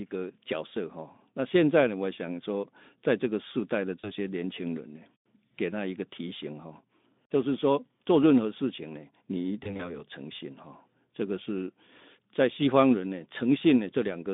个角色哈。那现在呢，我想说，在这个世代的这些年轻人呢，给他一个提醒哈，就是说做任何事情呢，你一定要有诚信哈。这个是在西方人呢，诚信呢这两个